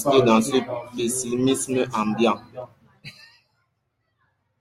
rester dans ce pessimisme ambiant.